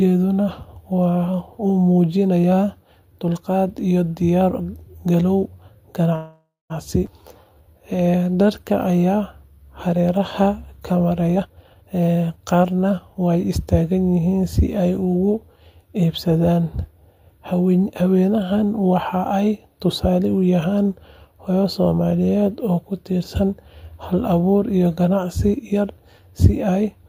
wejigeeduna waxa uu muujinayaa dulqaad iyo diyaar garow ganacsi. Dad ayaa hareeraha ka maraya, qaarna way istaagayaan si ay uga iibsadaan. Haweeneydan waxa ay tusaale u tahay hooyo Soomaaliyeed oo ku tiirsan hal-abuur iyo ganacsi yar si ay